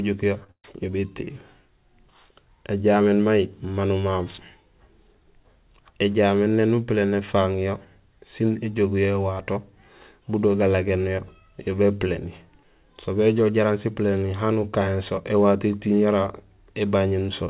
yo; yo bétéyul. Éjaméén may manu mamu, éjaméén éni épuléén éfaaŋ yo sin éjogu yo éwato budo galagéén yo, yo bépuléni; so béjoow jaraam sipuléni hani ukahéén so éwato étiiŋ yara ébañénul so,